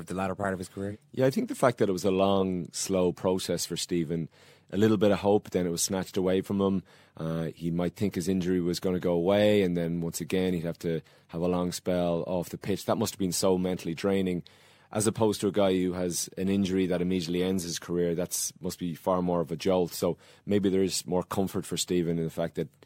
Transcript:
of the latter part of his career. Yeah, I think the fact that it was a long, slow process for Stephen, a little bit of hope, then it was snatched away from him. Uh, he might think his injury was going to go away, and then once again he'd have to have a long spell off the pitch. That must have been so mentally draining. As opposed to a guy who has an injury that immediately ends his career, that must be far more of a jolt. So maybe there is more comfort for Stephen in the fact that